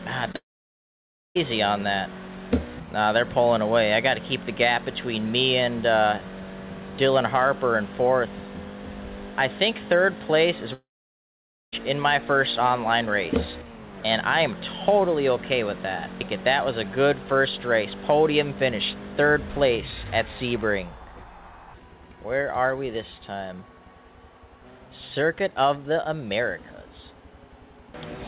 God, ah, the crazy on that. Nah, they're pulling away. I got to keep the gap between me and uh, Dylan Harper and fourth. I think third place is in my first online race. And I am totally okay with that. That was a good first race. Podium finish, third place at Sebring. Where are we this time? Circuit of the Americas. Let's